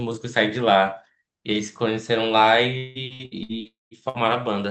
músicos saem de lá, e eles se conheceram lá e, e formaram a banda.